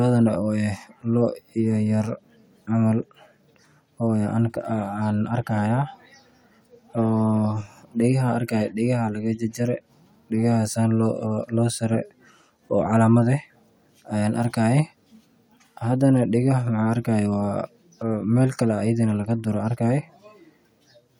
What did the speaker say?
loo oo ah mid yar oo aan arki haaya dagaha ayaa laga sare oo calamad ah meel kale ayaa laga dure ayaan arki haaya